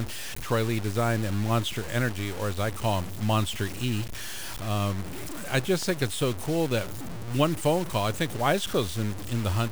Troy Lee Design, and Monster Energy, or as I call him, Monster E. Um, I just think it's so cool that one phone call. I think Wiseco's in, in the hunt